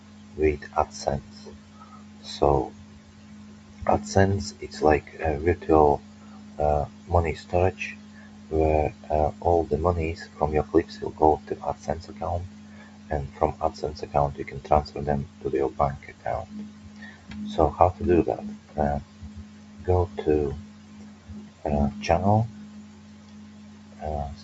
with AdSense so AdSense it's like a virtual uh, money storage where uh, all the monies from your clips will go to AdSense account and from AdSense account you can transfer them to your bank account. So how to do that? Uh, go to uh, channel uh,